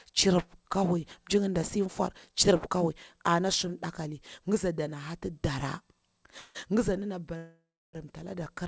chirip ka hwui, mji nginda si fwar chirip ka hwani, ana suna mdakali, ƙida dana hati dara, nziza dana barimta lada